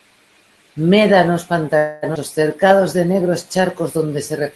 médanos pantanosos cercados de negros charcos donde se